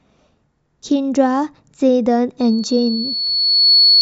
Kindra Zayden and Jayne